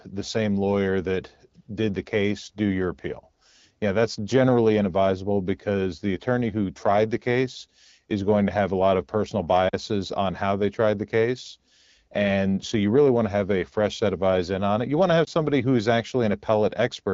the same lawyer that did the case do your appeal. Yeah, that's generally inadvisable because the attorney who tried the case is going to have a lot of personal biases on how they tried the case. And so you really want to have a fresh set of eyes in on it. You want to have somebody who is actually an appellate expert